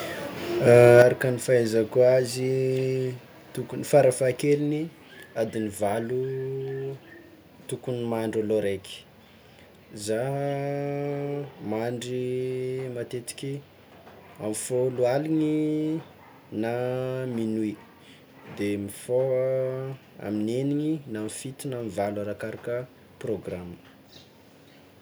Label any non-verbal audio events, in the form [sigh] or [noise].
[hesitation] Araka ny fahaizako azy tokony farafahakeliny adiny valo tokony mandry ôlo araiky, zah mandry matetiky amy folo aligny na minuit de mifôha amin'ny eniny na amy fito na amy valo arakaraka prôgrama.